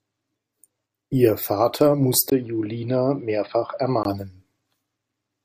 Ihr Vater musste Julina mehrfach ermahnen.